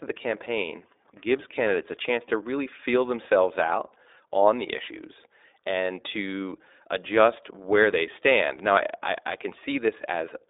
of the campaign gives candidates a chance to really feel themselves out on the issues and to adjust where they stand. Now, I, I, I, can see this as